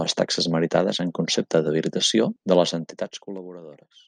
les taxes meritades en concepte d'habilitació de les entitats col·laboradores.